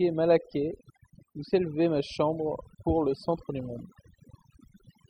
Malaquais, ou s'élevait ma chambre, pour le centre du monde.